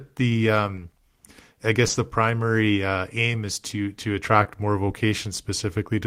the um, I guess the primary uh, aim is to to attract more vocations specifically to